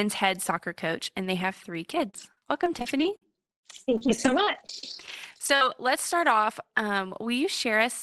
head soccer coach, and they have three kids. Welcome, Tiffany. Thank you so much. So let's start off. Um, will you share us